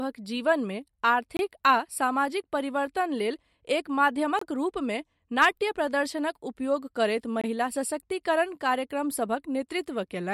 जीवनमे आर्थिक आ सामाजिक परिवर्तन लेल एक माध्यमक रूपमे नाट्य प्रदर्शनक उपयोग करैत महिला सशक्तिकरण कार्यक्रमसभक नेतृत्व कयलनि।